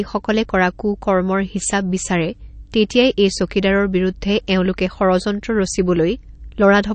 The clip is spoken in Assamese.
এইসকলে কৰা কু কৰ্মৰ হিচাপ বিচৰে তেতিয়াই এই চকীদাৰৰ বিৰুদ্ধে এওঁলোকে ষড়যন্ত্ৰ ৰচিবলৈ লৰা